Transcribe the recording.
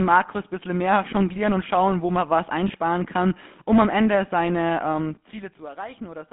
Makros ein bisschen mehr jonglieren und schauen, wo man was einsparen kann, um am Ende seine ähm, Ziele zu erreichen oder